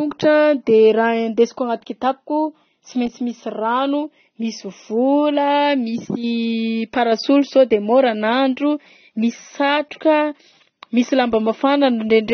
tombotra de raha andesiko agnaty kitapoko: tsy maintsy misy rano, misy vola, misy parasoly sao de môrana andro, misy satroka, misy lamba mafana ndraindray